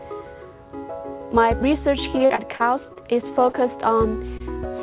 My research here at KAUST is focused on